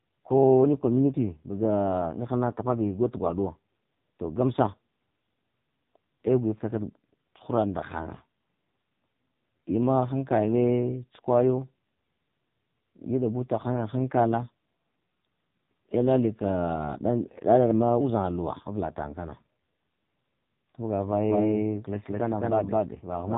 Ko wani community bəga inahana tapa bi ga t'gwaɗu wo, to gəmsa eh gwa yif taka cuhuraɗ nda haŋa ima hankale tsukwa yo gul ɗabu tahaŋ ŋ hankala, eh lali kaa ɗaŋ ga lala yaɗ ma k uzaŋa luwa, avəla taŋ kana kabga vaye kəlaf kana mbaɗe kagh ma